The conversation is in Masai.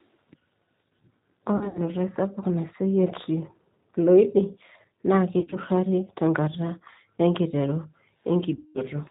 Ore enutai sapuk naiseyie etriploidy naa keiturari tenkata enkiteru enkibiroto.